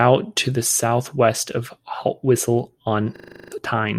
to the south-west of Haltwhistle, on the Tyne.